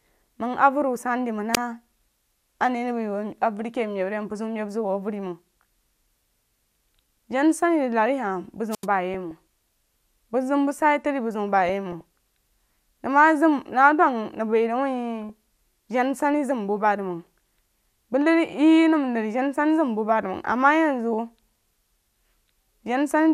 məng avəri wu san dí məng ng a ni ng bəi wu avəri ke meb ri mpər zeun mek zəng wu avəri məng janunshni rig lari ye hah bu ba ye məng bəng zam bu sah fri bu zeun ba ye məng nəng zam nəng dau nəng bəi rig wu jananshan zam bubari məng bəng nari ye leri ye nəm danansham ana yen zu jana nshan